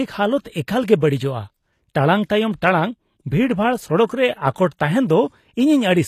ᱦᱟᱞᱚᱛ ᱮᱠᱟᱞ ᱜᱮ ᱵᱟᱹᱲᱤᱡᱯᱜᱼᱟ ᱾ ᱴᱟᱲᱟᱝ ᱛᱟᱭᱚᱢ ᱴᱟᱲᱟᱝ ᱵᱷᱤᱲᱼᱵᱷᱟᱲ ᱥᱚᱲᱚᱠ ᱨᱮ ᱟᱠᱚᱴ ᱛᱟᱦᱮᱱ ᱫᱚ ᱤᱧᱤᱧ